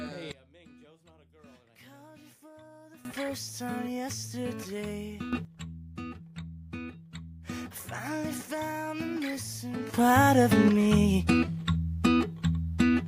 Hey, uh, Ming, Joe's not a girl, and I Called you for the first time yesterday. finally found the missing part of me.